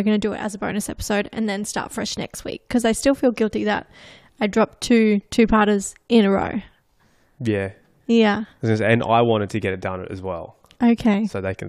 going to do it as a bonus episode and then start fresh next week because I still feel guilty that I dropped two two parters in a row. Yeah. Yeah. And I wanted to get it done as well. Okay. So they can